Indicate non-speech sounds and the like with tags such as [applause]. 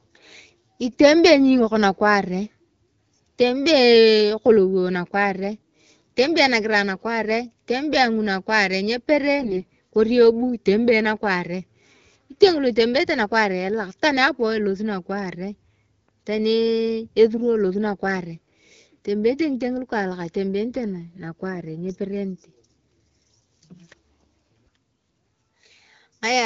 Itembea ingek nakwaire, itembea kholowa nakwara, itembea nagira nakware, itembea anguu nakware nyeperekwe, kari chau itembea nakware, ngitieng is itembera nakware elelek teni apoo closi nakware [hesitation] tenii esoru elosi nakware itemberenete ngitieng lukalak itemberete nakware nyeperenete [hesitation]